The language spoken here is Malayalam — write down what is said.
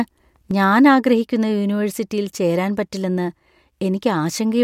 ഞാൻ ആഗ്രഹിക്കുന്ന യൂണിവേഴ്സിറ്റിയിൽ ചേരാൻ പറ്റില്ലെന്ന് എനിക്ക് ആശങ്കയുണ്ട്.